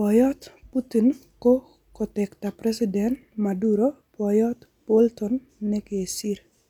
Boyot Putin ko kotekta president Maduro, boiyot Bolton ne kisir.